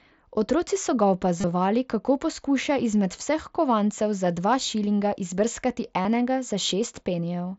Otroci so ga opazovali, kako poskuša izmed vseh kovancev za dva šilinga izbrskati enega za šest penijev.